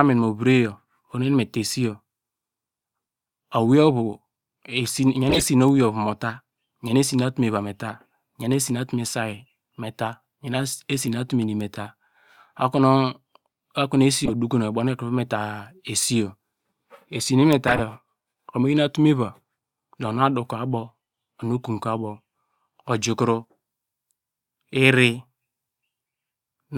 amin muvreyor nu me meta esiyor iyan esinu owu ovu muta iyan esinu atumeva meta iyan esinu atume say meta, esinu atume ni meta okonu esiyor odukon, oyo ubow nu eva mata esiyor esinanu metayor muyi atume va, unuadokur aboo unu- okumkuv abow, ojukro iri,